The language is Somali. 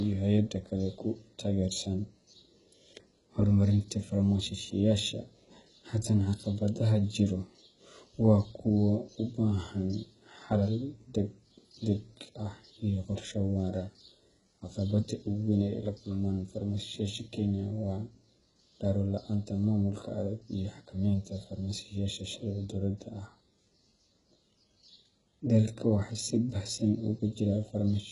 iyo hay’adaha kale ku taageeraan hormarinta farmashiyaasha, haddana caqabadaha jira waa kuwo u baahan xalal degdeg ah iyo qorshe waara. Caqabadda ugu weyn ee ay la kulmaan farmashiyaasha Kenya waa daro la’aanta maamulka adag iyo xakamaynta farmashiyaasha sharci darrada ah. Dalka waxaa si baahsan uga jira farmashiyo